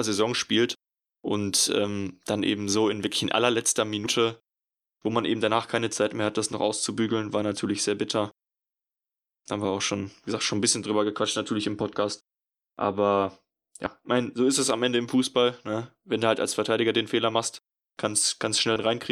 Saison spielt und ähm, dann eben so in wirklich in allerletzter Minute, wo man eben danach keine Zeit mehr hat, das noch auszubügeln, war natürlich sehr bitter. Da haben wir auch schon, wie gesagt, schon ein bisschen drüber gequatscht, natürlich im Podcast. Aber ja, mein, so ist es am Ende im Fußball. Ne? Wenn du halt als Verteidiger den Fehler machst, kannst du ganz schnell einen reinkriegen.